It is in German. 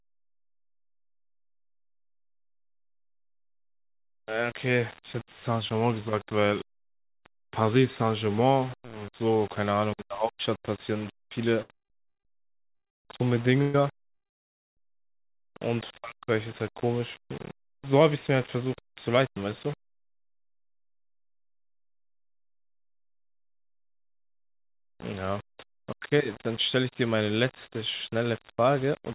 Äh, Okay, ich hätte Saint-Germain gesagt, weil Paris Saint-Germain und so, keine Ahnung, in der Hauptstadt passieren viele krumme Dinger und Frankreich ist halt komisch. So habe ich es mir halt versucht zu leiten, weißt du? Ja, okay, dann stelle ich dir meine letzte schnelle Frage. Und